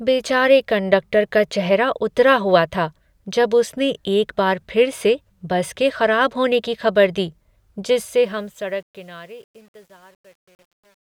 बेचारे कंडक्टर का चेहरा उतरा हुआ था जब उसने एक बार फिर से बस के खराब होने की खबर दी, जिससे हम सड़क किनारे इंतजार करते रह गए।